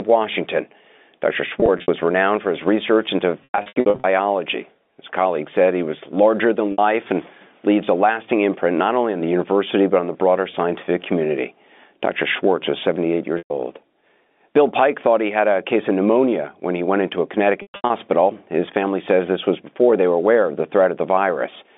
of Washington. Dr. Schwartz was renowned for his research into vascular biology. His colleague said he was larger than life and leaves a lasting imprint not only on the university but on the broader scientific community. Dr. Schwartz was 78 years old. Bill Pike thought he had a case of pneumonia when he went into a Connecticut hospital. His family says this was before they were aware of the threat of the virus.